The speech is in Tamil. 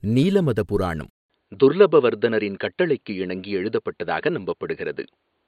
நீலமத புராணம் துர்லபவர்தனரின் கட்டளைக்கு இணங்கி எழுதப்பட்டதாக நம்பப்படுகிறது.